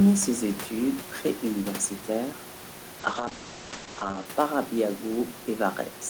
ses études pré-universitaires à Parabiago et Varèse.